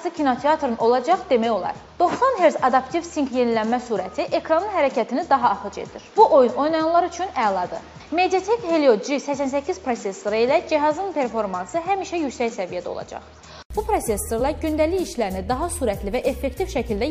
kinoteatrın olacaq demək olar. 90 Hz adaptiv sink yenilənmə sürəti ekranın hərəkətini daha axıcı edir. Bu oyun oynayanlar üçün əladır. Mediatek Helio G88 prosesoru ilə cihazın performansı həmişə yüksək səviyyədə olacaq. Bu prosesorla gündəlik işlərini daha sürətli və effektiv şəkildə